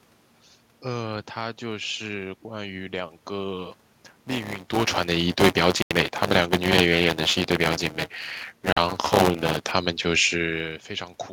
呃，它就是关于两个命运多舛的一对表姐妹，她们两个女演员演的是一对表姐妹。然后呢，她们就是非常苦